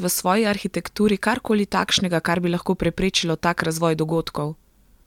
v svoji arhitekturi kar koli takšnega, kar bi lahko preprečilo tak razvoj dogodkov?